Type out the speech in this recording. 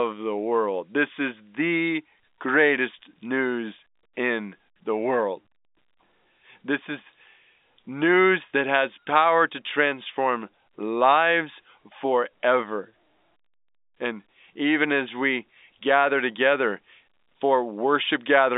the world. This is the greatest news in the world. This is news that has power to transform lives forever. And even as we gather together for worship gatherings